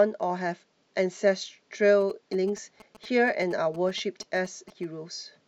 or have ancestral links here and are worshipped as heroes